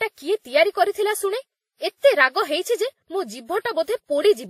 କିଏ ତିଆରି କରିଥିଲା ଶୁଣେ? ଏତେ ରାଗ ହେଇଛି ଯେ ମୋ' ଜିଭଟା ବୋଧେ ପୋଡ଼ି ଯିବ ।